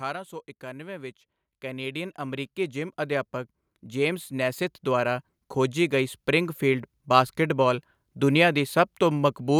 ਅਠਾਰਾਂ ਸੌ ਇਕਣਵੇਂ ਵਿੱਚ ਕੈਨੇਡੀਅਨ ਅਮਰੀਕੀ ਜਿਮ ਅਧਿਆਪਕ ਜੇਮਜ਼ ਨੈਸਿਥ ਦੁਆਰਾ ਖੋਜੀ ਗਈ ਸਪਰਿੰਗਫੀਲਡ, ਬਾਸਕਟਬਾਲ ਦੁਨੀਆ ਦੀ ਸਭ ਤੋਂ ਮਕਬੂਲ